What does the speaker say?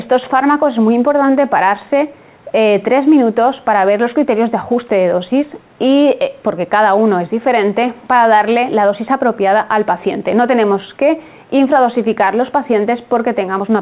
Estos fármacos es muy importante pararse eh, tres minutos para ver los criterios de ajuste de dosis y eh, porque cada uno es diferente para darle la dosis apropiada al paciente. No tenemos que infradosificar los pacientes porque tengamos una